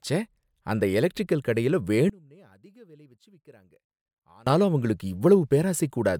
ச்சே! அந்த எலெக்ட்ரிகல் கடையில வேணும்னே அதிக விலை வச்சி விக்கிறாங்க, ஆனாலும் அவங்களுக்கு இவ்வளவு பேராசை கூடாது